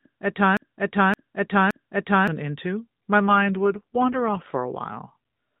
wasn't into, my mind would wander off for a while.